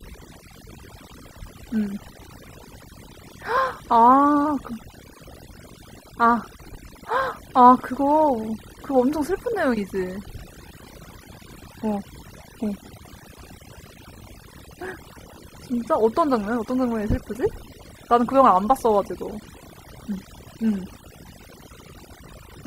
응. 아, 그, 아, 아, 그거, 그거 엄청 슬픈 내용이지. 어, 어. 진짜? 어떤 장면? 어떤 장면이 슬프지? 나는 그 영화를 안 봤어가지고. 응, 응,